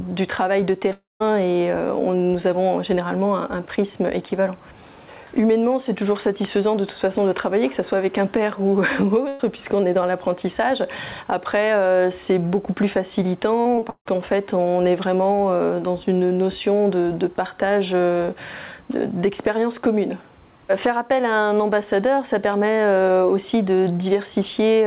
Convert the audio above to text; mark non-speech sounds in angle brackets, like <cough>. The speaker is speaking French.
du travail de terrain et nous avons généralement un prisme équivalent humainement, c'est toujours satisfaisant de toute façon de travailler, que ce soit avec un père <laughs> ou, autre, puisqu'on est dans l'apprentissage. Après, euh, c'est beaucoup plus facilitant parce qu'en fait, on est vraiment euh, dans une notion de, partage euh, d'expériences d'expérience commune. Faire appel à un ambassadeur, ça permet aussi de diversifier